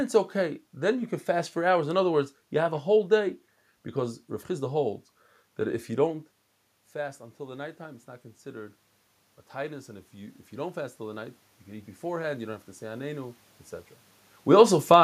it's okay. Then you can fast for hours. In other words, you have a whole day because Rav Chizda holds that if you don't fast until the nighttime, it's not considered a tainus. And if you if you don't fast till the night, you can eat beforehand. You don't have to say anenu, etc. We also